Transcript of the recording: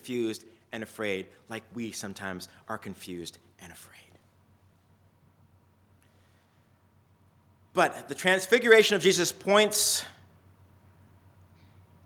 confused and afraid like we sometimes are confused and afraid. But the transfiguration of Jesus points